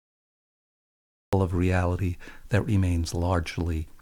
level of reality that remains largely